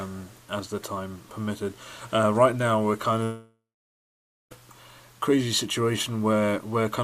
um, as the time permitted. Uh, right now, we're kind crazy situation where we're kind